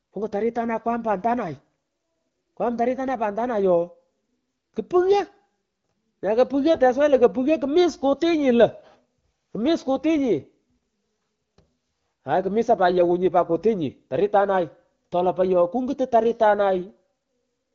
kungun taritanay kwam pantanay kwam taritanay pantanay ooh kpuywo inyakopughyo kmis kutinyi lo kuporu kmis kutinyi mmh aay kumisa pat gheghunyi pat kutinyi taritanay itolapay ooh kung’ata taritanay